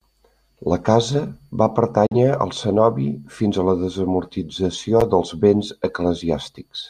La casa va pertànyer al cenobi fins a la desamortització dels béns eclesiàstics.